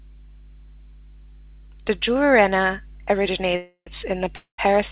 The Juruena originates in the Parecis